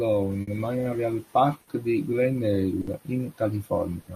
Lawn Memorial Park di Glendale, in California